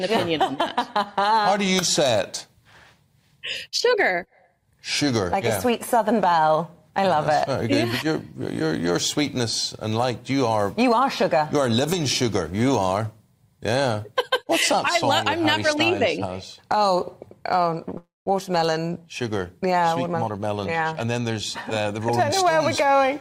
opinion on that. how do you say it? Sugar. Sugar. Like yeah. a sweet southern belle. I love it. Your, your, your sweetness and light, you are. You are sugar. You are living sugar. You are. Yeah. What's that I song? I'm Harry never Styles leaving. Has? Oh, oh, watermelon. Sugar. Yeah, sweet watermelon. watermelon. Yeah. And then there's uh, the Rolling Stones. I don't know Stones. where we're going.